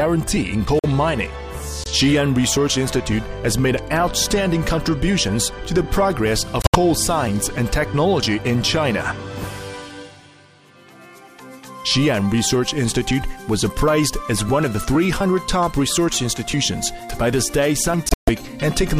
guarantee in coal mining, Xi'an Research Institute has made outstanding contributions to the progress of coal science and technology in China. Xi'an Research Institute was appraised as one of the 300 top research institutions by the State Scientific and